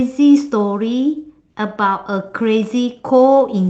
crazy story about a crazy